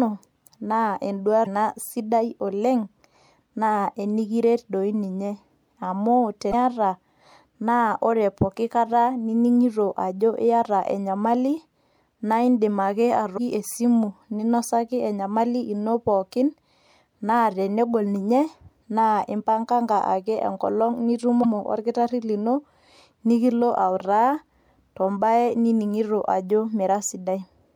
naa enduata ina sidai oleng' naa enikiret doi ninye. Amu teniata naa ore pookikata nining'ito ajo iyata enyamali naa indim ake atooshoki esimu, ninosaki enyamali ino pookin naa tenegol ninye naa impanganga ake engolong' nitumomo olkitarri lino, nikilo autaa tombaa nining'ito ajo mira sidai.